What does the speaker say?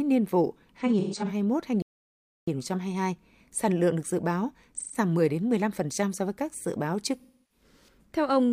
niên vụ 2021-2022, sản lượng được dự báo giảm 10 đến 15% so với các dự báo trước Theo ông